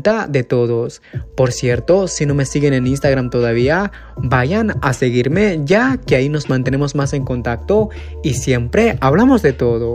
de todos. Por cierto, si no me siguen en Instagram todavía, vayan a seguirme ya que ahí nos mantenemos más en contacto y siempre hablamos de todo.